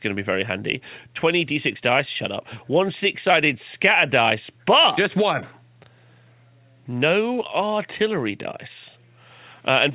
going to be very handy. 20 d6 dice. Shut up. One six sided scatter dice, but just one. No artillery dice. Uh, and